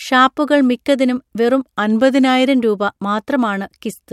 ഷാപ്പുകൾ മിക്കതിനും വെറും അൻപതിനായിരം രൂപ മാത്രമാണു കിസ്ത്